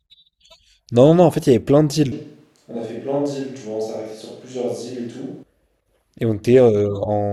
Non, non, non, en fait, il y avait plein d'îles. On a fait plein d'îles, tu vois. On s'est arrêté sur plusieurs îles et tout. Et on était euh, en